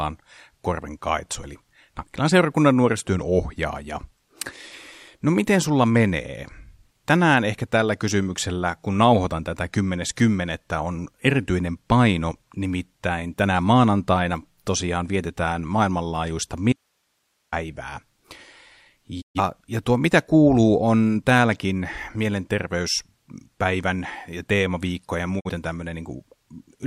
Korven Kaitso eli Nakkilan seurakunnan nuorisotyön ohjaaja. No miten sulla menee? Tänään ehkä tällä kysymyksellä, kun nauhoitan tätä 10.10. on erityinen paino, nimittäin tänään maanantaina tosiaan vietetään maailmanlaajuista mielenterveyspäivää – ja, ja tuo Mitä kuuluu on täälläkin mielenterveyspäivän ja teemaviikkojen ja muuten tämmöinen niin